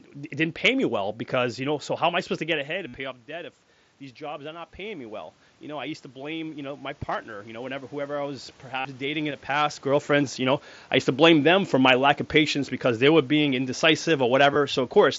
it didn't pay me well because you know so how am I supposed to get ahead and pay off debt if these jobs are not paying me well you know I used to blame you know my partner you know whenever whoever I was perhaps dating in the past girlfriends you know I used to blame them for my lack of patience because they were being indecisive or whatever so of course